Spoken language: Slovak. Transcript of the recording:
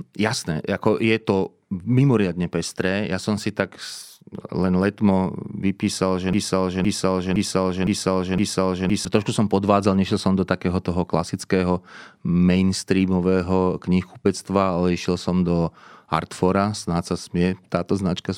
jasné, ako je to mimoriadne pestré. Ja som si tak len letmo vypísal, že trošku som podvádzal, nešiel som do takého toho klasického mainstreamového knihkupectva, ale išiel som do Artfora, snáď sa smie táto značka